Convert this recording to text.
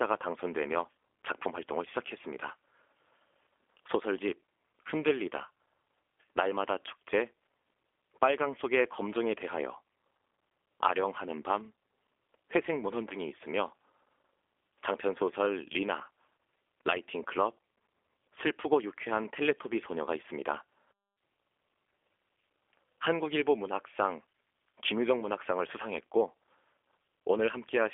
당선되며 작품 활동을 시작했습니다. 소설집 흔들리다, 날마다 축제, 빨강 속의 검정에 대하여, 아령하는 밤, 회색 문헌 등이 있으며 장편소설 리나, 라이팅 클럽, 슬프고 유쾌한 텔레토비 소녀가 있습니다. 한국일보 문학상, 김유정 문학상을 수상했고 오늘 함께